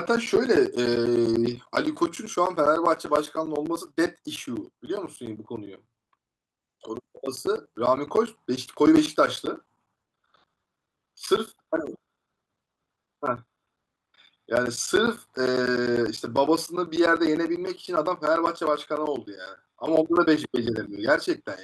zaten şöyle e, Ali Koç'un şu an Fenerbahçe başkanlığı olması dead issue biliyor musun bu konuyu? Onun babası Rami Koç, Beşik, koyu Beşiktaşlı. Sırf hani, heh, yani sırf eee, işte babasını bir yerde yenebilmek için adam Fenerbahçe başkanı oldu yani. Ama onda da beş beceremiyor gerçekten yani.